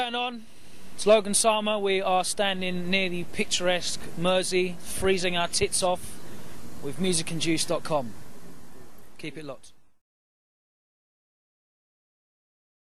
going on? It's Logan Sama. We are standing near the picturesque Mersey, freezing our tits off with musicandjuice.com. Keep it locked.